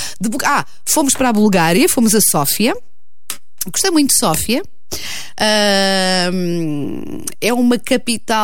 ah, fomos para a Bulgária. Bulgária, fomos a Sófia. Gostei muito de Sófia. Uh, é uma capital,